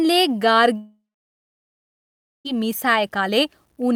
गार्गीको मिसाएकाले